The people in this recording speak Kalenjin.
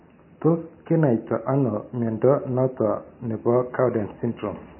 Tos kinyai to ano mnyondo noton nebo Cowden syndrome ?